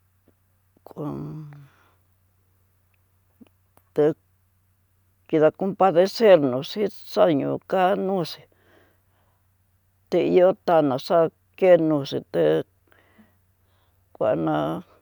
kón té kida compadadecer nó xizañoo kanóxi te ihó tanaxá nenoxhí té kuana